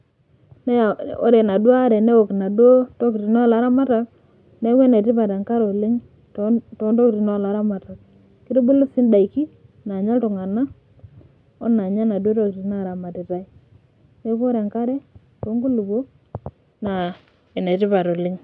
ore enaduo are neok inaduoo tokitin oolaramatak. neeku ene tipat enkare oleng, too ntokitin oolaramatak, kitubulu sii daiki naanya iltunganak. onaanya inaduoo tokitin naaramatitae. neeku ore enkare too nkulupuk naa ene tipat oleng